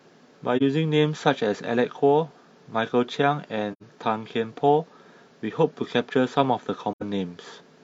by using names such as Alec Kuok Michael Chiang and Tan Kian Por we hope to capture some of the common names